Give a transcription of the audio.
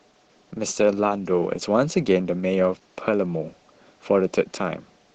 Mister Orlando is once again the mayor of Palermo for the third time